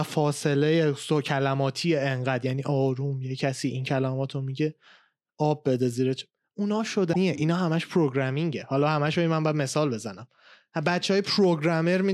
فاصله سو کلماتی انقدر یعنی آروم یه کسی این کلمات رو میگه آب بده زیر اونا شدنیه اینا همش پروگرامینگه حالا همش من باید مثال بزنم بچه های پروگرامر